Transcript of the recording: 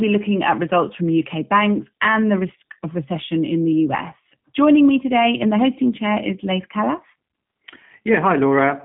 be looking at results from UK banks and the risk of recession in the US. Joining me today in the hosting chair is Laith Khalaf. Yeah, hi, Laura.